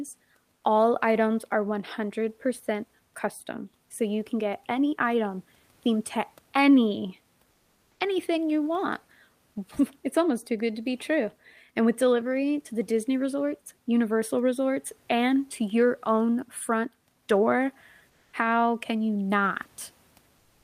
all items are 100% custom. So you can get any item themed to any anything you want. it's almost too good to be true. And with delivery to the Disney resorts, Universal resorts, and to your own front door, how can you not?